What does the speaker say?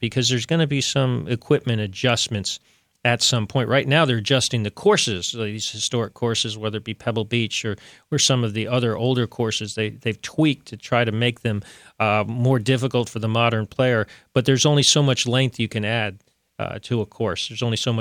because there's going to be some equipment adjustments at some point. Right now, they're adjusting the courses, uh, these historic courses, whether it be Pebble Beach or, or some of the other older courses. They, they've tweaked to try to make them uh, more difficult for the modern player, but there's only so much length you can add uh, to a course, there's only so